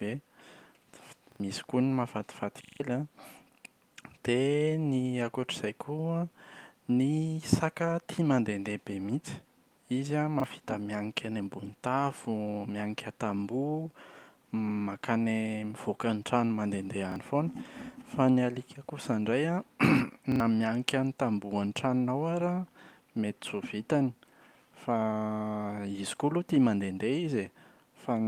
be, misy koa ny mahafatifaty kely an. Dia ny ankoatra izay koa an, ny saka tia mandehandeha be mihitsy, izy an mahavita mianika eny ambony tafo, mianika tamboho m-mankany an- mivoaka ny trano mandehandeha any foana, fa ny alika kosa indray an na mianika ny tambohon’ny tranonao ary an, mety tsy ho vitany fa izy koa aloha tia mandehandeha izy e. Fa n-